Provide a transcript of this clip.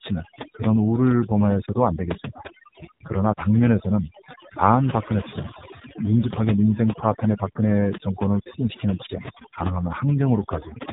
놓치는 그런 우를 범하여서도 안 되겠습니다. 그러나 당면에서는 반 박근혜 투쟁 민주파계 민생파 탄의 박근혜 정권을 퇴진시키는 투쟁, 가능하면 항쟁으로까지